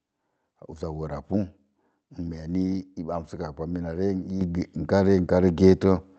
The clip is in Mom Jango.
rə sə n ka gee